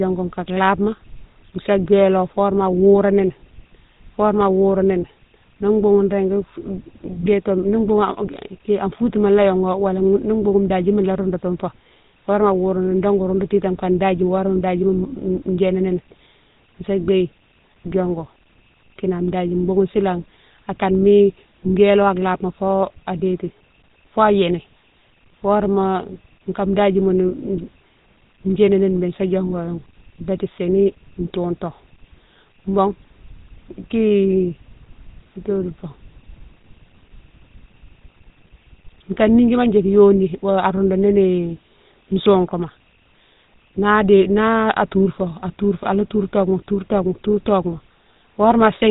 diongo ka labema, sa wélo fo horéma a wourini, fo horéma a wourini ni, ni boughoune régui déto, ni boughoune an foutouma la yongo wala ni boughoune dadjima la roundoutoune fo horéma a wouri nini, dongou roundou titane kan dadji horémina dadjima djinini ni sa déye diongou kinan dadji, boughoune silan akane mine wélo an labema fo déti, fo yini horéma kan dadjimoune djini ni béne sa diongo bété sini touto. Bon ki atodou fo ka niguima djike yoni wo a roundouni ni soutouma na déye na tourfo atourfo, ala toure togouma, toure togouma, toure togouma fo horé mina